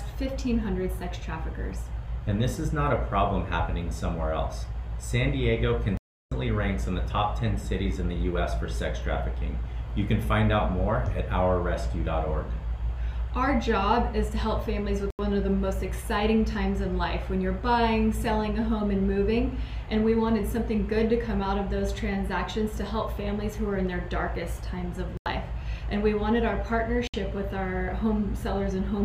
1,500 sex traffickers. And this is not a problem happening somewhere else. San Diego consistently ranks in the top 10 cities in the U.S. for sex trafficking. You can find out more at ourrescue.org. Our job is to help families with one of the most exciting times in life when you're buying, selling a home, and moving. And we wanted something good to come out of those transactions to help families who are in their darkest times of life. And we wanted our partnership with our home sellers and home